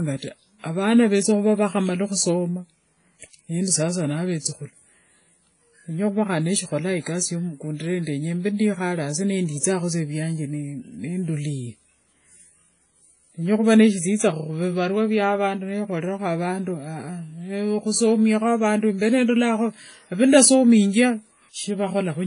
ta, avana valava vahamala husoma nindi sasa na vetsuhulu, shinyohuva handi neshiholanga ikasi yo mukunda eyo ta, ndenya mbe ndihale asi ninditsangaho sa evyange nitulie, shinyohuva netsinzannga mfibarua vya avandu, nehoreraho avandu, husomiyaho avandu, mbere ndolangaho avandasomiangia shivakhola